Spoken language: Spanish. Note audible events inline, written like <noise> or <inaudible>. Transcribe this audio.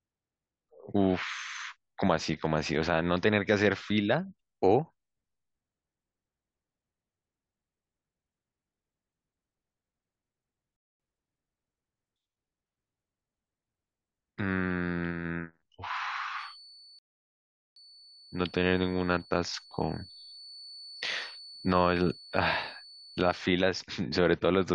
Uf, como así, como así, o sea, no tener que hacer fila o mm, uf, no tener ningún atasco. No, el, ah, las filas, <laughs> sobre todo los dos